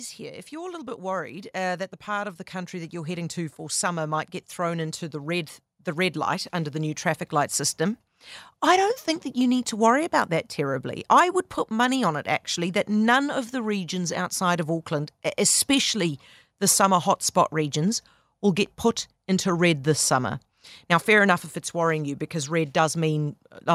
here. If you're a little bit worried uh, that the part of the country that you're heading to for summer might get thrown into the red, the red light under the new traffic light system, I don't think that you need to worry about that terribly. I would put money on it actually that none of the regions outside of Auckland, especially the summer hotspot regions, will get put into red this summer. Now, fair enough if it's worrying you because red does mean a